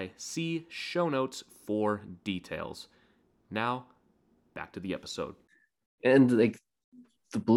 See show notes for details. Now, back to the episode. And like the